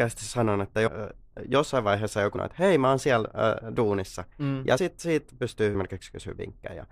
sanon, että jossain vaiheessa joku sanoo, että hei, mä oon siellä äh, duunissa. Mm. Ja sit, siitä pystyy esimerkiksi kysyä vinkkejä.